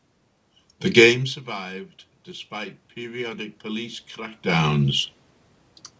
The game survived despite periodic police crackdowns.